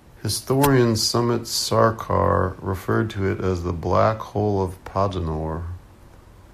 Historian Sumit Sarkar referred to it as the "Black Hole of Podanur".